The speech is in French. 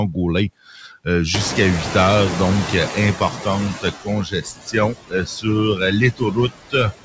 gaulin euh, jusqu'à 8 heures. Donc, importante congestion euh, sur l'autoroute.